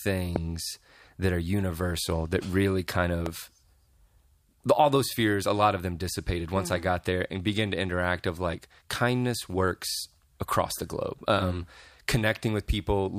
things that are universal that really kind of all those fears. A lot of them dissipated once mm. I mm-hmm. got there and began to interact. Of like kindness works across the globe. Mm-hmm. Um, mm connecting with people,